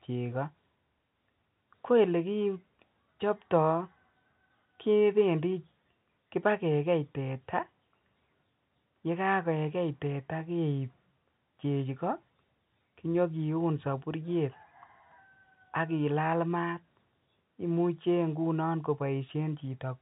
cheko. Ko ole kichoptoo kependii kipagee kei teta yekakekei teta keib cheko kinyo kiun soburyet akilal maat, imuch ingunon koboishen chito